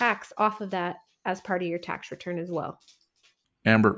tax off of that as part of your tax return as well. Amber,